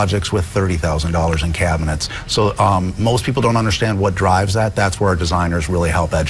projects with $30,000 in cabinets. So um, most people don't understand what drives that. That's where our designers really help